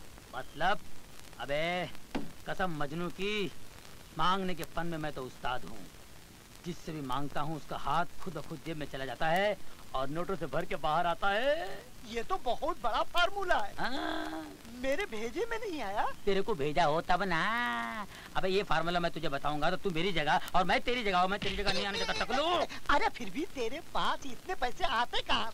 मतलब अबे कसम मजनू की मांगने के फन में मैं तो उस्ताद हूँ जिससे भी मांगता हूँ उसका हाथ खुद खुद जेब में चला जाता है और नोटों से भर के बाहर आता है ये तो बहुत बड़ा फार्मूला है आ, हाँ। मेरे भेजे में नहीं आया तेरे को भेजा हो तब ना अबे ये फार्मूला मैं तुझे बताऊंगा तो तू मेरी जगह और मैं तेरी जगह मैं तेरी जगह नहीं आने देता टकलू अरे फिर भी तेरे पास इतने पैसे आते कहाँ